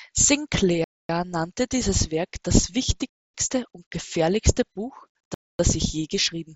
Sinclair nannte dieses Werk „das wichtigste und gefährlichste Buch, das ich je geschrieben